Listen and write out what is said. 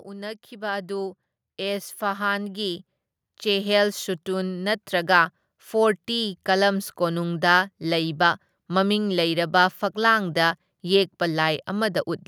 ꯎꯅꯈꯤꯕ ꯑꯗꯨ ꯑꯦꯁꯐꯍꯥꯟꯒꯤ ꯆꯦꯍꯦꯜ ꯁꯨꯇꯨꯟ ꯅꯠꯇ꯭ꯔꯒ ꯐꯣꯔꯇꯤ ꯀꯂꯝꯁ ꯀꯣꯅꯨꯡꯗ ꯂꯩꯕ ꯃꯃꯤꯡ ꯂꯩꯔꯕ ꯐꯛꯂꯥꯡꯗ ꯌꯦꯛꯄ ꯂꯥꯏ ꯑꯃꯗ ꯎꯠꯂꯤ꯫